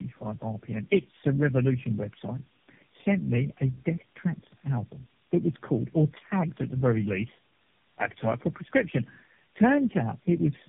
45 RPM, It's a Revolution website, sent me a Deathtraps album that was called, or tagged at the very least, Appetite for Prescription. Turns out it was,